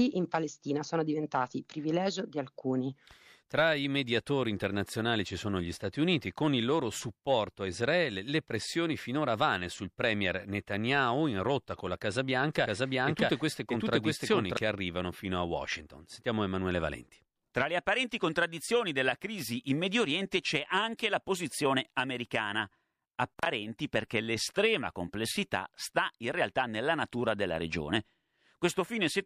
in Palestina sono diventati privilegio di alcuni. Tra i mediatori internazionali ci sono gli Stati Uniti, con il loro supporto a Israele, le pressioni finora vane sul premier Netanyahu in rotta con la Casa Bianca e tutte queste contraddizioni che arrivano fino a Washington. Sentiamo Emanuele Valenti. Tra le apparenti contraddizioni della crisi in Medio Oriente c'è anche la posizione americana. Apparenti perché l'estrema complessità sta in realtà nella natura della regione questo fine